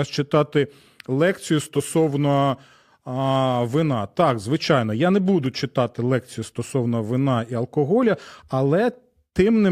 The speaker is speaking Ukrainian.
читати лекцію стосовно а, Вина. Так, звичайно, я не буду читати лекцію стосовно вина і алкоголя, але тим не